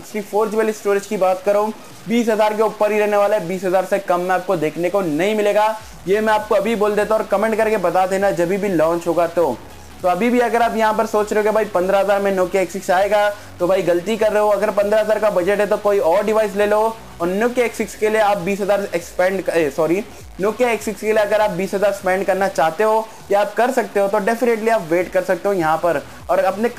sixty four GB storage की बात करो बीस हजार के ऊपर ही रहने वाला है बीस हजार से कम में आपको देखने को नहीं मिलेगा ये मैं आपको अभी बोल देता हूँ और कमेंट करके बता देना जब भी लॉन्च होगा तो तो अभी भी अगर आप यहाँ पर सोच रहे हो कि भाई पंद्रह हज़ार में नोकिया एक्सिक्स आएगा तो भाई गलती कर रहे हो अगर पंद्रह हज़ार का बजट है तो कोई और डिवाइस ले लो और नोकिया एक्स सिक्स के लिए आप बीस हज़ार expend sorry Nokia X six के लिए अगर आप बीस हज़ार स्पेंड करना चाहते हो या आप कर सकते हो तो डेफिनेटली आप वेट कर सकते हो यहाँ पर और अपने